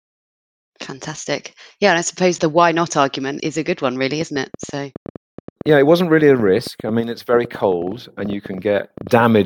Fantastic. Yeah, and I suppose the why not argument is a good one, really, isn't it? So yeah, it wasn't really a risk. I mean, it's very cold and you can get damaged